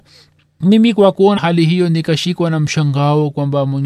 mimi kwa kuona hali hiyo nikashikwa na mshangao kwamba mwenyezi